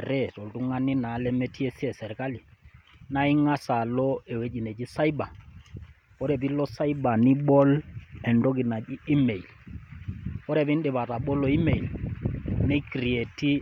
toltung'ani naa lemetii esiai e serkali, naa ing'as alo ewei neji cyber ore pee ilo cyber nibol entoki naji email ore pee indip atabolo email, neicreti